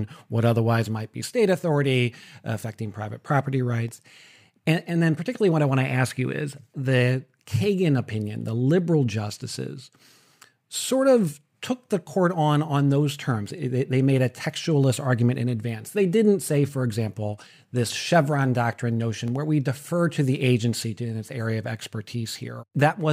what otherwise might be state authority affecting private property rights. And, and then, particularly, what I want to ask you is the Kagan opinion, the liberal justices sort of took the court on on those terms. They, they, made a textualist argument in advance. They didn't say, for example, this Chevron doctrine notion where we defer to the agency in its area of expertise here. That